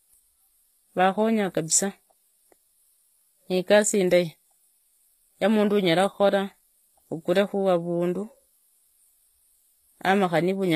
vakonya kabisa, nigasi indahi, ya mundu anyakukora, uguriki avundu, ama kari niva